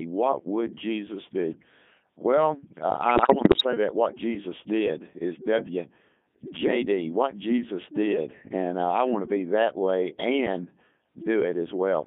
What would Jesus do? Well, uh, I-, wanted to say that what Jesus did is W J D. what Jesus did, and uh, I want to be that way and do it as well.